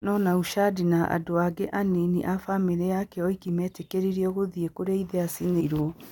No Naushad na andũ angĩ anini a famĩlĩ yake oiki meetĩkĩririo gũthiĩ kũrĩa ithe aacinĩirũo.